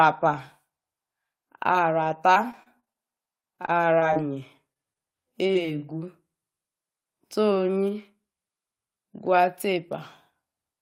arapa arata, aranyi, egu, tchonyi, egutchepa,